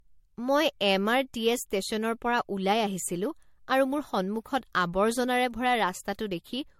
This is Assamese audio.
মই এম. আৰ. টি. এছ. ষ্টেচনৰ পৰা ওলাই আহিছিলোঁ আৰু মোৰ সন্মুখত আৱৰ্জনাৰে ভৰা ৰাস্তাটো দেখি